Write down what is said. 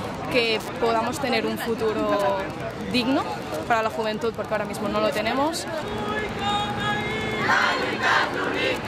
que podamos tener un futuro digno para la juventud, porque ahora mismo no lo tenemos, America, Florica,